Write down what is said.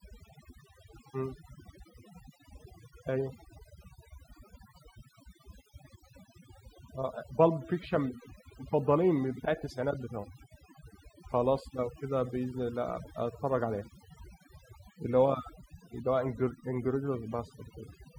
مم. ايوه اه بالب فيكشن من المفضلين بتاع التسعينات بتوعه خلاص لو كده باذن الله أبقى اتفرج عليها اللي هو اللي هو انجريديوس باسترد